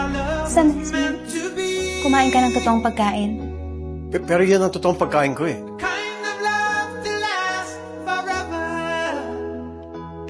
Sandali. Kumain ka ng totoong pagkain. Pe pero yan ang totoong pagkain ko eh.